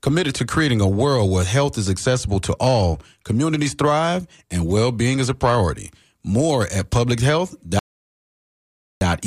committed to creating a world where health is accessible to all, communities thrive, and well-being is a priority. More at publichealth.usf.edu.